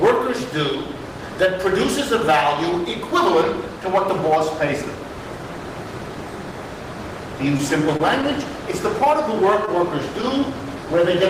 workers do that produces a value equivalent to what the boss pays them. To use simple language, it's the part of the work workers do where they get